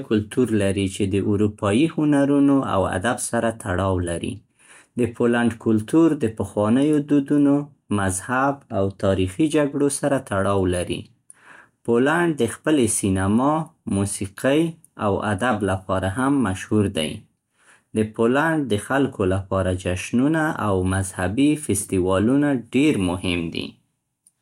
کلتور لري چې د اروپایي هنرونو او ادب سره تړاو لري. د پولنډ کلتور د پخوانیو دودونو، مذهب او تاریخي جګړو سره تړاو لري. پولنډ د خپلې سینما، موسیقۍ او ادب لپاره هم مشهور دی. د پولنډ د خلکو لپاره جشنونه او مذهبي فستیوالونه ډیر مهم دي.